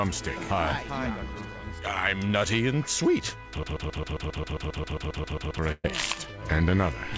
Rumstick. Hi. Hi. I'm nutty and sweet, like for a taste. And another.